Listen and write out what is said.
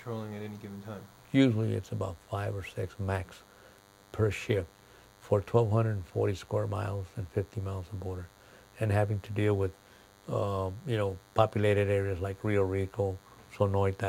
patrolling at any given time? Usually it's about five or six max per shift for 1,240 square miles and 50 miles of border and having to deal with uh, you know, populated areas like Rio Rico, Sonoita,